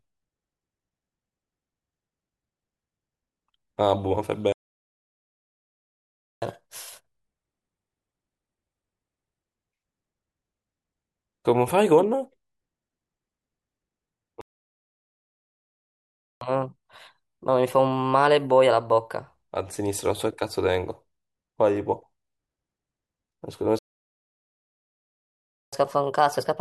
Ah, buono, fai bene. Come fai con? Ah. Ma mi fa un male boia la bocca. A sinistra, non so che cazzo tengo. Vai, tipo. riesco- non riesco a fare un cazzo, non riesco a